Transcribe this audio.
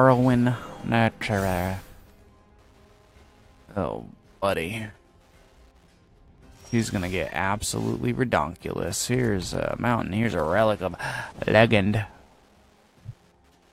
Morrowind Natura. Oh, buddy. He's going to get absolutely redonkulous. Here's a mountain. Here's a relic of legend.